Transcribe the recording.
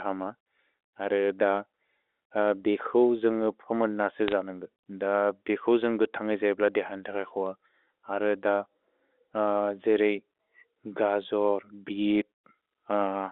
हम। अर् द बिखुजेन्गु प्म्न् नसिज् अनुन्ग। द् बिखुजेन्गु ग्त्तन्गै जग्र देहनि त क्सोअ। अर् द जेरे गजोर्, बित्,